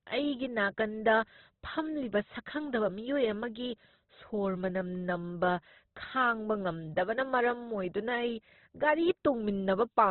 ꯑꯩꯒꯤ ꯅꯥꯀꯟꯗ ꯐꯝꯂꯤꯕ ꯁꯛꯈꯪꯗꯕ ꯃꯤꯑꯣꯏ ꯑꯃꯒꯤ ꯁꯣꯔ ꯃꯅꯝ ꯅꯝꯕ ꯈꯥꯡꯕ ꯉꯝꯗꯕꯅ ꯃꯔꯝ ꯑꯣꯏꯗꯨꯅ ꯑꯩ ꯒꯥꯔꯤ ꯇꯣꯡꯃꯤꯟꯅꯕ